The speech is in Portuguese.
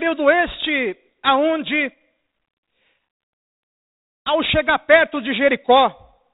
período este aonde ao chegar perto de Jericó,